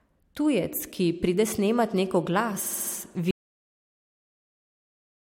Tujec, ki pride snemat nek oglas,